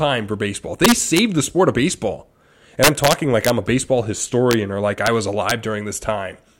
time for baseball. They saved the sport of baseball. And I'm talking like I'm a baseball historian or like I was alive during this time.